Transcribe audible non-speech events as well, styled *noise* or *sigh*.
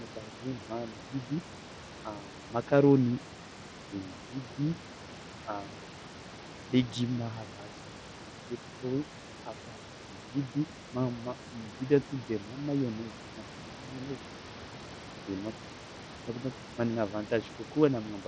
atao ohatra hoe mividy macaroni de mividy *hesitation* legioma aharo azy igny de matetiky koa hoe afa mividy ma- ma- mividy atody de magnagno mayonnaise, na efa mividy mayonnaise vita, de enao- afa ataoko magnana avantazy kokoa anao magnamboatra